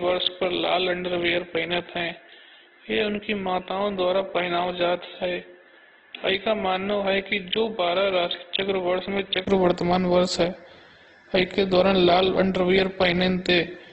वर्ष पर लाल अंडरवियर पहनत हैं। यह उनके माता द्वारा पहनाओ जात है। वई का मानो है कि जो बारह राष्ट्र चक्र वर्ष में चक्र वर्तमान वर्ष है। वई के दौरान लाल अंडरवियर पहनने ते